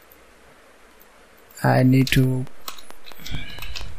I need to